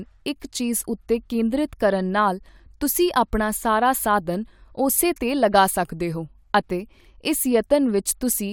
ਇੱਕ ਚੀਜ਼ ਉੱਤੇ ਕੇਂਦ੍ਰਿਤ ਕਰਨ ਨਾਲ ਤੁਸੀਂ ਆਪਣਾ ਸਾਰਾ ਸਾਧਨ ਉਸੇ ਤੇ ਲਗਾ ਸਕਦੇ ਹੋ ਅਤੇ ਇਸ ਯਤਨ ਵਿੱਚ ਤੁਸੀਂ